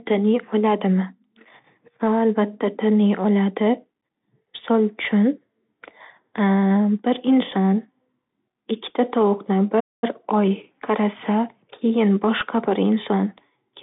taniy oladimi? Ha, albatta, taniy oladi. Misol uchun, bir inson ikkita tovuqni bir qarasa, keyin boshqa bir inson